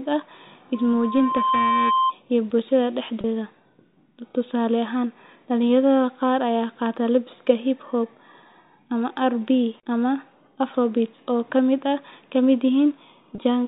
ah ismuujinta faneed iyo bulshada dhexdeeda. Tusaale ahaan, dhalinyarada qaar ayaa qaata labis hip-hop ama R&B ama afrobeat oo ay ka mid yihiin